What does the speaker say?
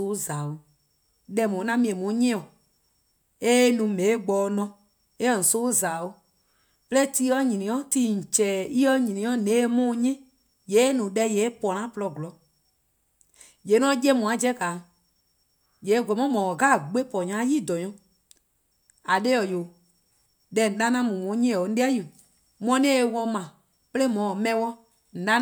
:za-dih 'o, deh :daa 'an mu :on 'nyi, eh ye-eh no :on 'ye-eh bo-dih :dhe eh 'ye :on son-' :za-dih 'o, 'de ti nyni 'o, ti :on 'chehn-a en nyni 'o 'de :on se-eh 'on 'nyi, :yee' eh no deh eh po 'an :porluh-a 'zorn. :yee' :mor 'on 'ye on-a 'jeh, :yee' eh gweh :mor no sih tmo-nyor+-a nyor-klaba'. :eh :korn dhih-eh 'wee', deh :on 'da 'an mu-eh :on 'nyin'o 'an 'dei'-yu:, :mor 'on se-eh 'ble, 'de :mor :or 'ble-eh 'de :on 'da,